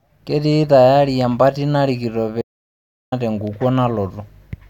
Ketii tayari empati narikito pee tenkukuo nalotu.